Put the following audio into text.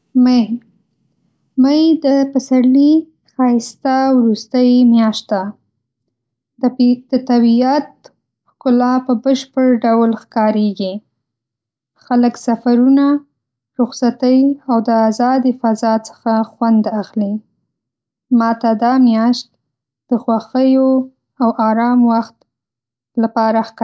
می د پسرلي ښایسته وروستۍ میاشت ده. د طبیعت ښکلا په بشپړ ډول ښکارېږي. خلک سفرونه، رخصتۍ او د آزادې فضا څخه خوند اخلي. ما ته دا میاشت د خوښیو او آرام وخت لپاره